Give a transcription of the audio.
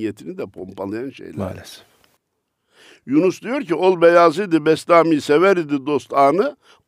de pompalayan şeyler. Maalesef. Yunus diyor ki ol beyazidi bestami sever idi dost anı